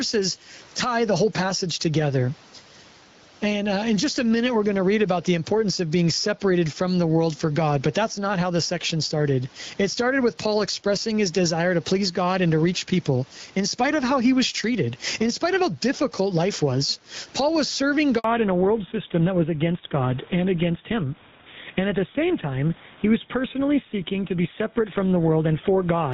verses tie the whole passage together. And uh, in just a minute, we're going to read about the importance of being separated from the world for God, but that's not how the section started. It started with Paul expressing his desire to please God and to reach people, in spite of how he was treated, in spite of how difficult life was. Paul was serving God in a world system that was against God and against him. And at the same time, he was personally seeking to be separate from the world and for God